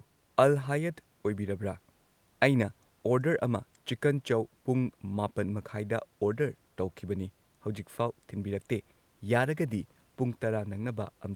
ꯑꯜ ꯍꯥꯌꯥꯠ ꯑꯣꯏꯕꯤꯔꯕ꯭ꯔ ꯑꯩꯅ ꯑꯣꯔꯗꯔ ꯑꯃ ꯆꯤꯀꯟ ꯆꯧ ꯄꯨꯡ ꯃꯥꯄꯟ ꯃꯈꯥꯏꯗ ꯑꯣꯔꯗꯔ ꯇꯧꯈꯤꯕꯅꯤ ꯍꯧꯖꯤꯛꯐꯥꯎ ꯊꯤꯟꯕꯤꯔꯛꯇꯦ ꯌꯥꯔꯒꯗꯤ ꯄꯨꯡ ꯇꯔꯥ ꯅꯪꯅꯕ